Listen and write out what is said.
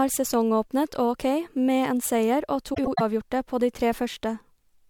sesongåpnet ok , med en seier og to uavgjorte på de tre første.